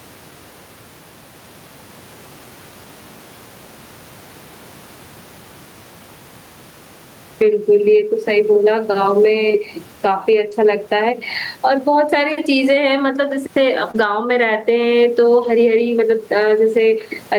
बिल्कुल ये तो सही बोला गांव में काफी अच्छा लगता है और बहुत सारी चीजें हैं मतलब जैसे अब गांव में रहते हैं तो हरी हरी मतलब अ, जैसे